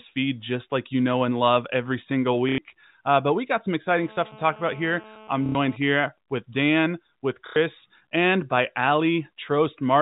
feed just like you know and love every single week. Uh, but we got some exciting stuff to talk about here. I'm joined here with Dan, with Chris, and by Ali Trost